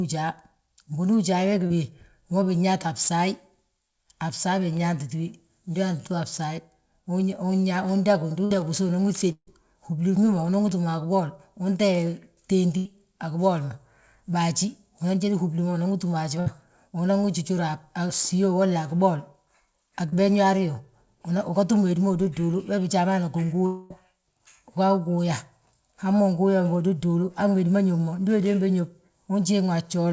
ujaa, bunu ujaa we gí wi? Wima binyaata a bsaayi, a bsaayi binyaantitiwi, ndu yaantitiwi a bsaayi, undangiwi ndu udangiwi unan wi sib. wubli wi ma unan wi túm a gibool, untee teenti a gibool ma. Baaji unan jédi wubli ma unanwi túm haji ma, unan wi jujur a fsíyo walla a gibool, agi beñuwaari yoo. Uga túm wédi ma ududuulu, weewi bijaa ma yaana ginguuya, ugaa wi guuya. Hamma unguuya wi bembe ududuulu han wédi ma ñób mo, ndi wédi wembe ñób, unjiŋwi a gjoole.